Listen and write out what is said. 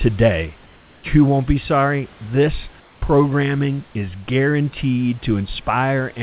today. You won't be sorry. This programming is guaranteed to inspire